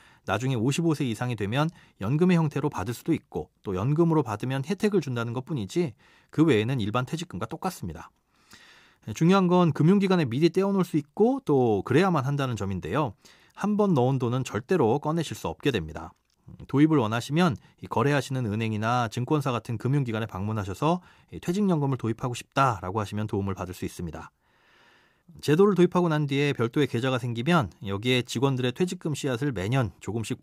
나중에 55세 이상이 되면 연금의 형태로 받을 수도 있고 또 연금으로 받으면 혜택을 준다는 것 뿐이지 그 외에는 일반 퇴직금과 똑같습니다. 네, 중요한 건 금융기관에 미리 떼어놓을 수 있고 또 그래야만 한다는 점인데요. 한 번 넣은 돈은 절대로 꺼내실 수 없게 됩니다. 음, 도입을 원하시면 거래하시는 은행이나 증권사 같은 금융기관에 방문하셔서 퇴직연금을 도입하고 싶다라고 하시면 도움을 받을 수 있습니다. 제도를 도입하고 난 뒤에 별도의 계좌가 생기면 여기에 직원들의 퇴직금 씨앗을 매년 조금씩